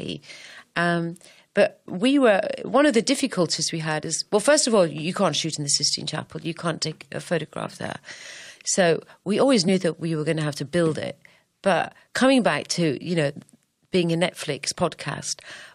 Um, but we were one of the difficulties we had is well, first of all, you can't shoot in the Sistine Chapel, you can't take a photograph there. So we always knew that we were going to have to build it. But coming back to, you know, being a Netflix podcast,